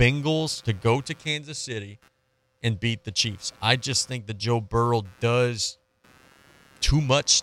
Bengals to go to Kansas City and beat the Chiefs. I just think that Joe Burrow does too much